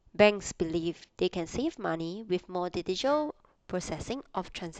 banks believe they can save money with more digital processing of